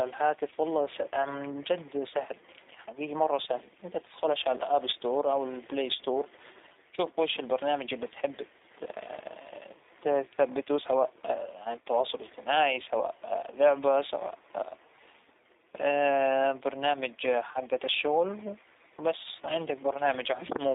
الأبلكيشن اللى نبيه، بنضغط تحميل، أول ما بيتحمل على الجهاز البلاى ستور من حالة اا- بيثبته عنا وبيشغله، بعدين بنسكر البلاى ستور، وبنجيب الأبلكيشن من على الجوال، وبنضعط عليه بى- بيشتغل